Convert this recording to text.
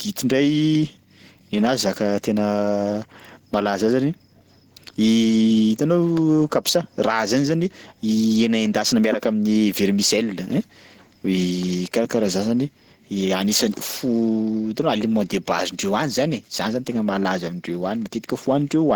ndray nenazy zaka tena malaza any zany hitanao kabsa? Raha zany zany hena endasina miaraka amin'ny vermicelles ein karakaraha zany zany anisan'ny fo- hitanao aliment de basendreo any zany e, zany zany tegna malaza amindreo any, matetika fohanindreo